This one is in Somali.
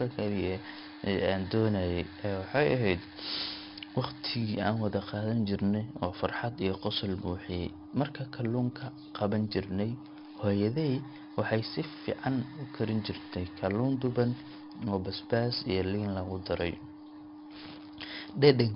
kaliye ee aan donaaye ,waxey aheyd waqtigii aan wada qadan jirnay oo qosol iyo farxad buxiyay. Marka kalluunka qaban jirnay, hoyadey waxey sifican u karin jirtay kallun duban oo basbaas iyo liin lagu daray